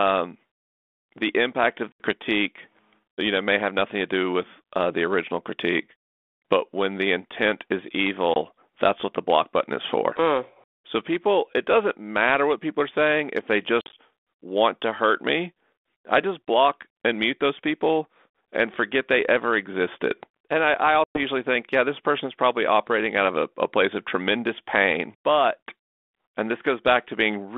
um, the impact of critique you know may have nothing to do with uh, the original critique, but when the intent is evil, that's what the block button is for. Mm. So people, it doesn't matter what people are saying if they just want to hurt me. I just block and mute those people and forget they ever existed. And I, I also usually think, yeah, this person is probably operating out of a, a place of tremendous pain. But, and this goes back to being